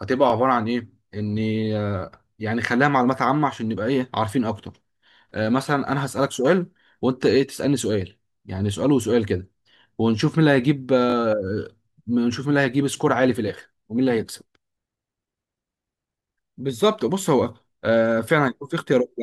هتبقى عباره عن ايه ان آه، يعني خليها معلومات عامه عشان نبقى ايه عارفين اكتر آه، مثلا انا هسالك سؤال وانت ايه تسالني سؤال يعني سؤال وسؤال كده ونشوف مين اللي هيجيب آه، نشوف مين اللي هيجيب سكور عالي في الاخر ومين اللي هيكسب بالظبط بص هو آه فعلا يكون في اختيارات